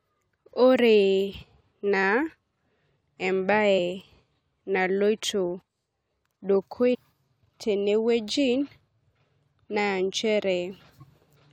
Ore na embae naloito dukuya tenewueji na nchere